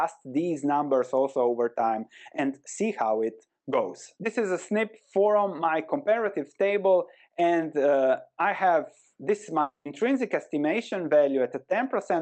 these numbers also over time and see how it goes. This is a snip from my comparative table and uh, I have, this is my intrinsic estimation value at a 10%